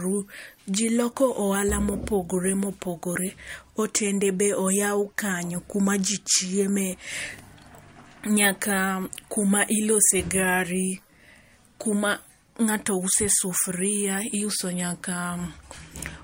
jii loko ohala mopogore mopogore, otende be oyaw kanyo kuma ji chieme nyaka kuma ilose gari , kuma ng'ato use sufuria iuso nyaka